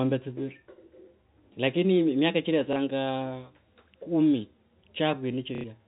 khulima kama ke yeneyo yilava.